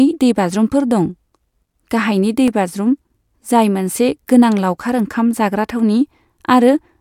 दैबाज्रुमफोर दं, गाहायनि दैबाज्रुम, जाय मोनसे गोनां लाउखार ओंखाम जाग्रा थावनि, आरो